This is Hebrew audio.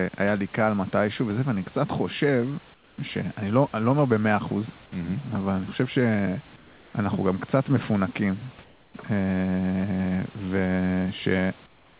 לי קל מתישהו וזה, ואני קצת חושב, שאני לא, לא אומר במאה אחוז, mm-hmm. אבל אני חושב שאנחנו גם קצת מפונקים. אה, ושאני,